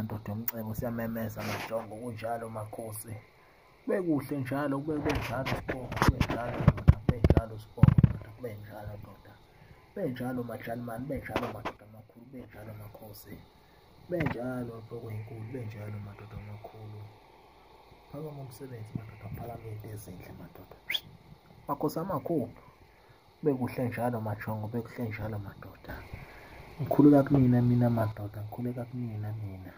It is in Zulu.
ndoda emcebo siyamemeza majongo kunjalo makhosi kube kuhle njalo kube benjalo sibongo kube njalo ndoda kube njalo sibongo ndoda kube njalo ndoda kube njalo majalimani kube njalo madoda amakhulu kube njalo makhosi kube njalo bokwenkulu kube njalo madoda amakhulu phakama umsebenzi madoda phakama into ezinhle madoda makosi amakhulu bekuhle njalo majongo bekuhle njalo madoda ngikhuleka kunina mina madoda ngikhuleka kunina mina